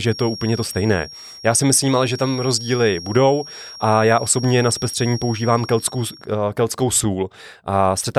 že je to úplně to stejné. Já si myslím ale, že tam rozdíly budou a já osobně na zpestření používám keltskou, keltskou sůl. A střetávám